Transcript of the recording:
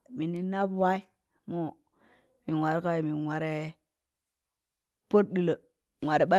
mịnị nabwaị mọ mịn wargọị mịn warẹ pọd ɗịlọ nwarẹ